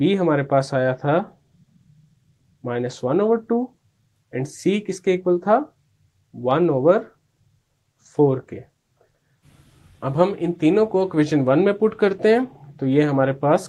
B हमारे पास आया था minus one over two and c किसके इक्वल था वन ओवर फोर के अब हम इन तीनों को क्वेश्चन वन में पुट करते हैं तो ये हमारे पास